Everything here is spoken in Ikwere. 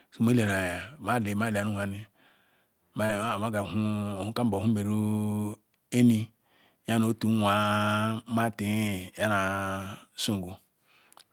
mah le enu-ani nmabia ewu eni nyani otu nwa mati nyanla nsogre